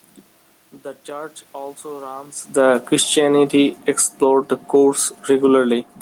The church also runs the Christianity Explored course regularly.